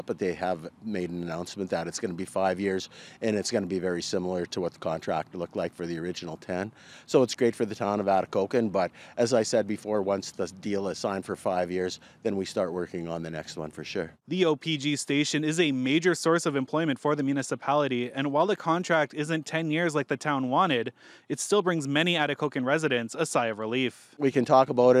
but they have made an announcement that it's going to be five years and it's going to be very similar to what the contract looked like for the original 10. So it's great for the town of Atikokan, but as I said before, once the deal is signed for five years, then we start working on the next one for sure. The OPG station is a major source of employment for the municipality, and while the contract isn't 10 years like the town wanted, it still brings many Atikokan residents a sigh of relief. We can talk about it